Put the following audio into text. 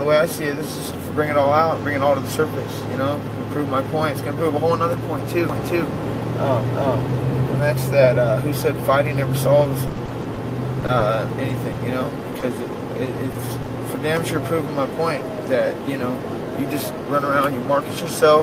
the way I see it, this is bring it all out, bring it all to the surface. You know, prove my point. It's gonna prove a whole another point too. Um, and that's that. Uh, who said fighting never solves uh, anything? You know, because it, it, it's for damn sure proving my point that you know you just run around, you market yourself,